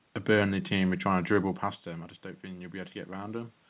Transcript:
a Burnley team, you're trying to dribble past them. I just don't think you'll be able to get around them.